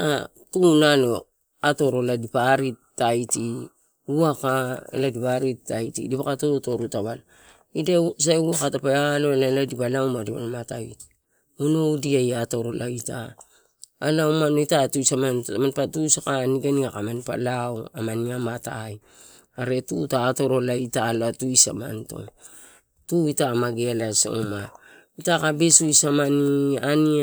Ita tu atorola ari tataiti, waka elae dipa ari tataiti idai sai waka tape aloela dipa lauma dipalama taiti, onoudia atorola elae umano ita tusamanito, aka tanipa tu saka, ma niganiga pani laa amani amatai. Ita atorola, mageala soma ita ka samani aniani